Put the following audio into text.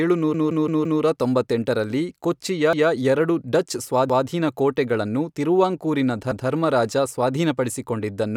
ಏಳುನೂರ ತೊಂಬತ್ತೆಂಟರಲ್ಲಿ, ಕೊಚ್ಚಿಯ ಎರಡು ಡಚ್ ಸ್ವಾಧೀನ ಕೋಟೆಗಳನ್ನು ತಿರುವಾಂಕೂರಿನ ಧರ್ಮ ರಾಜ ಸ್ವಾಧೀನಪಡಿಸಿಕೊಂಡಿದ್ದನ್ನು